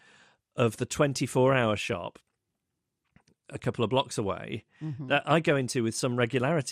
of the 24 hour shop a couple of blocks away mm-hmm. that I go into with some regularity.